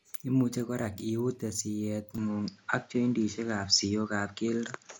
imuchei korak iuute siyetngung ak jointisiek ab siyook ab keldo